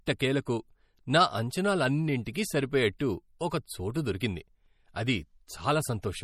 ఎట్టకేలకు, నా అంచనాలన్నింటికీ సరిపోయేట్టు ఒక చోటు దొరికింది, అది చాలా సంతోషం.